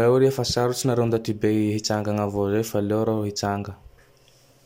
eo riha fa sarotsy nareo ndaty be y hitsagn'avao zay fa aleo raho hitsanga.